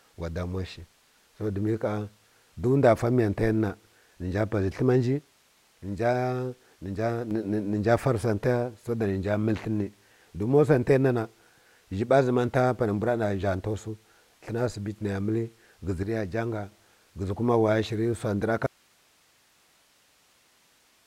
Wa da muda shi so domin gha don ndw fa miya ntaya na nə nja buʒə dləma nji nə nja nə nju nə nja fari wsa ntagu so da nə nja məl hən nə don ma wsai ntaya nə na zhi ba zoma nta pa nə mbw rə ɗa na zha nto wsid hən asibi tə nə ya məl ghə zi riya danga ghə zi kuma wa ya shiri wsu ndra ka